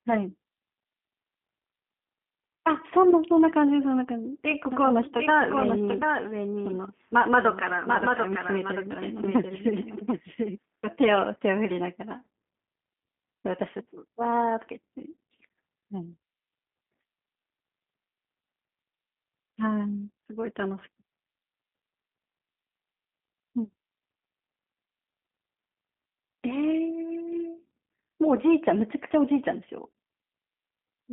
はい。あ、そんな、そんな感じ、そんな感じ。で、国王の人が上に、その、ま、窓から、窓から見つめてるみたいな感じ。手を、手を振りながら、で私たちも、わーとか言って。はい。はい。すごい楽しく。うんえー、もうおじいちゃん、めちゃくちゃおじいちゃんですよ。う